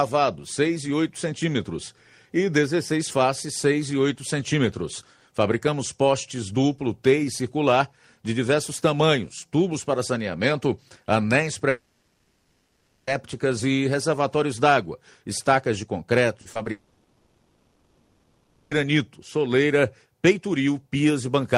Sextavado, 6 e 8 centímetros. E 16 faces, 6 e 8 centímetros. Fabricamos postes duplo, T e circular de diversos tamanhos, tubos para saneamento, anéis sépticas e reservatórios d'água, estacas de concreto e fabricação granito, soleira, peitoril, pias e